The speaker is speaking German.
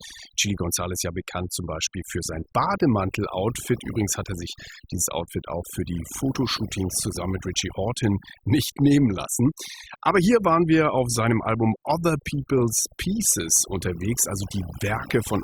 Chili Gonzales ja bekannt zum Beispiel für sein Bademantel-Outfit. Übrigens hat er sich dieses Outfit auch für die Fotoshootings zusammen mit Richie Horton nicht nehmen lassen. Aber hier waren wir auf seinem Album Other People's Pieces unterwegs, also die Werke von